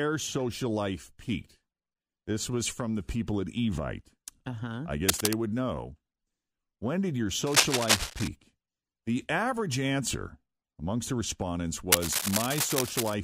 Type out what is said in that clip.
social life peaked. This was from the people at Evite. Uh-huh. I guess they would know. When did your social life peak? The average answer amongst the respondents was my social life